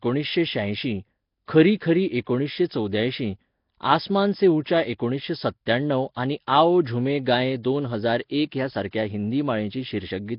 एकुणीशें श्यायशीं, खरी खरी एकुणीशें चौद्यायशीं, आसमान से ऊंचा एकुणीशें सत्याणव आनी आओ झूमे गाये दोन हजार एक ह्या सारक्या हिंदी माळेचीं शीर्षकगीतां